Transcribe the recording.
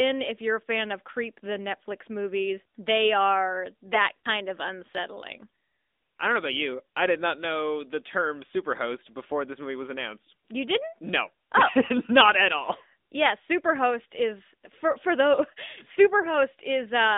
If you're a fan of Creep, the Netflix movies, they are that kind of unsettling. I don't know about you. I did not know the term superhost before this movie was announced. You didn't? No. Oh. not at all. Yeah, superhost is for for the superhost is uh